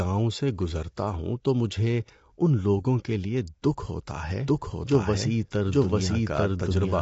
گاؤں سے گزرتا ہوں تو مجھے ان لوگوں کے لیے دکھ ہوتا ہے جو وسیع تر دنیا کا تجربہ